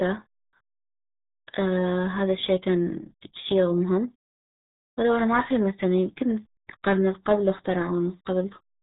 هذا الشي كان كثيغ مهم ولو انا معغف ايما سني يمكن القرن القبلو اخترعونو قبل